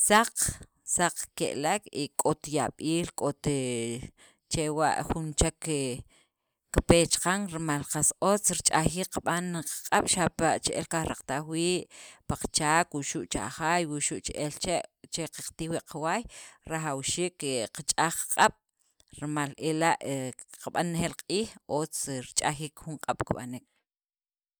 saq saq ke'lek y k'ot yab'iil, k'ot he chewa' jun chek he kipe chaqan rimal qas otz rich'ajiik qab'an qaq'ab' xapa' che'el kajraqataj wii' pi qachaak wuxu' cha jaay wuxu' che'el che', che qatij wii' qawaay rajawxiik he qe qach'aj qaq'ab' rimal ela' qab'an renejeel q'iij, otz ch'ajiik jun q'ab' kib'anek.